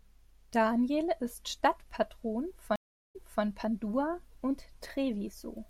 Daniel ist Stadtpatron von Padua und Treviso.